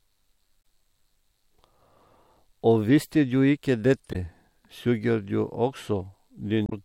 Og visste du ikke dette , suger du også , din nørd!